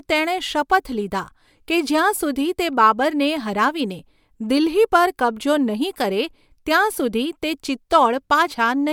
તેણે શપથ લીધા કે જ્યાં સુધી તે બાબરને હરાવીને દિલ્હી પર કબજો નહીં કરે ત્યાં સુધી તે ચિત્તોડ પાછા